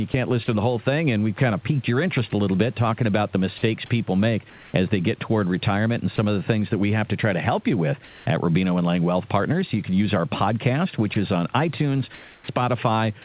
you can't listen to the whole thing, and we've kind of piqued your interest a little bit talking about the mistakes people make as they get toward retirement and some of the things that we have to try to help you with at Rubino and Lang Wealth Partners. You can use our podcast, which is on iTunes, Spotify,